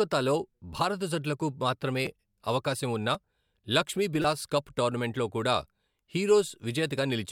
కోల్కతాలో, భారత జట్లకు మాత్రమే అవకాశం ఉన్న లక్ష్మీబిలాస్ కప్ టోర్నమెంట్లో కూడా హీరోస్ విజేతగా నిలిచారు.